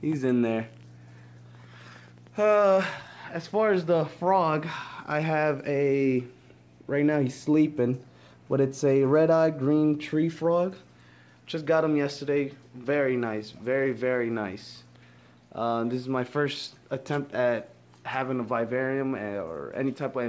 he's in there uh, as far as the frog I have a right now he's sleeping but it's a red eyed green tree frog just got him yesterday very nice very very nice uh, this is my first attempt at having a vivarium eh, or any type of